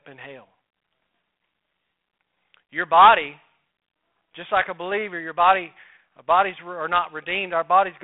up in hell. Your body, just like a believer, your body, our bodies are not redeemed. Our bodies